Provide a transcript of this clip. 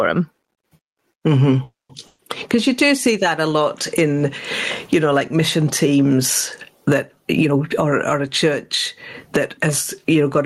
him. Because mm-hmm. you do see that a lot in, you know, like mission teams that you know, or or a church that has you know got